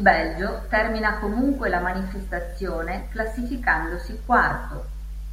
Belgio termina comunque la manifestazione classificandosi quarto.